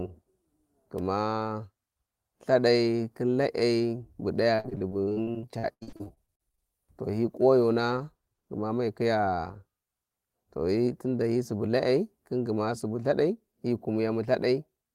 gma lthdadai khin lae bu daya gulhubughum Cadi, to hi kuwayona gma ma khiya, to hi- tunda hi subu tavei khin gma subu Ithastar